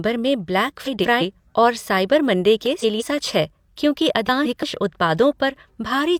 में black Friday और cyber Monday के लिए सच है, क्योंकि अधिकांश उत्पादों पर भारी